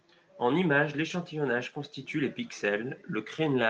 En image, l'échantillonnage constitue les pixels, le crènelage